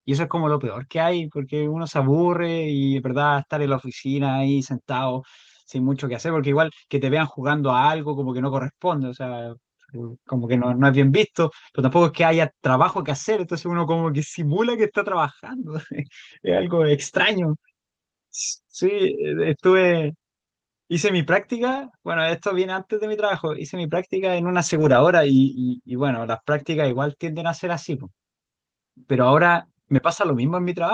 Y eso es como lo peor que hay, porque uno se aburre y, ¿verdad?, estar en la oficina ahí sentado sin mucho que hacer, porque igual que te vean jugando a algo como que no corresponde, o sea, mm, como que no, no es bien visto, pero tampoco es que haya trabajo que hacer, entonces uno como que simula que está trabajando. Es algo extraño. Sí, estuve... Hice mi práctica, bueno, esto viene antes de mi trabajo, hice mi práctica en una aseguradora y, y- y bueno, las prácticas igual tienden a ser así, po. pero ahora me pasa lo mismo en mi trabajo,